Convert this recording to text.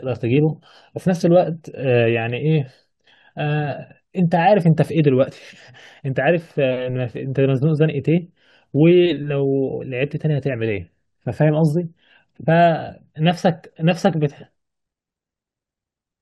تقدر تجيبه وفي نفس الوقت آه يعني ايه آه انت عارف انت في ايه دلوقتي انت عارف آه إن في- انت مزنوق زنقة ايه ولو لعبت تاني هتعمل ايه ففاهم قصدي فنفسك نفسك بت...